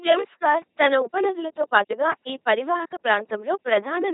జంస్కార్ తన ఉపనదులతో పాటుగా ఈ పరివాహక ప్రాంతంలో ప్రధాన